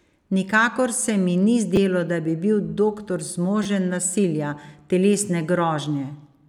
Nikakor se mi ni zdelo, da bi bil doktor zmožen nasilja, telesne grožnje.